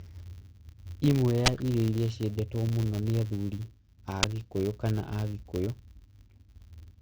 imwe ya irio irĩa ciendetwo mũno nĩ athuri a gĩkũyũ kana agĩkũyũ